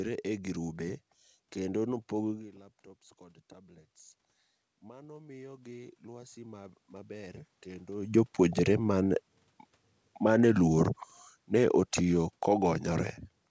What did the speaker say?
e girube kendo nopogogi laptops kod tablets manomiyogi luasi maber kendo jopuonjre mane luor ne otiyo kogonyre'